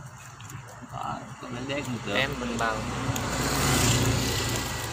Đó, mình Em bình bằng